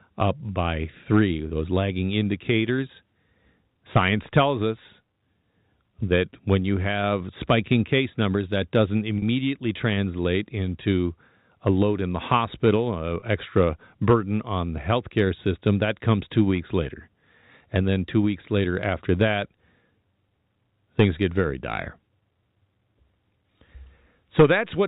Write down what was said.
up by three. Those lagging indicators Science tells us that when you have spiking case numbers, that doesn't immediately translate into a load in the hospital, an extra burden on the healthcare system. That comes two weeks later. And then two weeks later after that, things get very dire. So that's what